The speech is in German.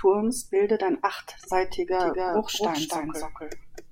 Turms bildet ein achtseitiger Bruchsteinsockel.